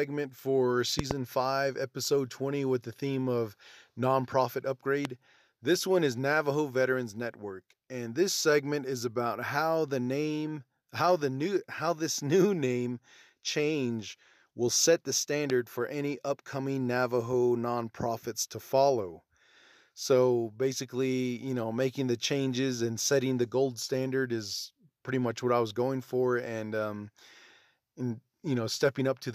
segment for season 5, episode 20, with the theme of nonprofit upgrade. This one is Navajo Veterans Network, and this segment is about how the name, how the new, how this new name change will set the standard for any upcoming Navajo nonprofits to follow. So basically, you know, making the changes and setting the gold standard is pretty much what I was going for, and um, and you know stepping up to